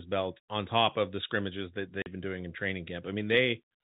belt on top of the scrimmages that they've been doing in training camp i mean they